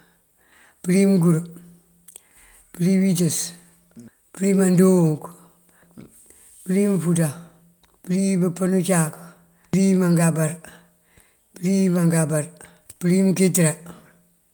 pёlí mёngur, pёlí bёwiţёs, pёlí mandúunk, pёlí manfuţar, pёlí pёpёn ucáak, pёlí mangámbar, pёlí mangámbar, pёlí mёnkitёrá,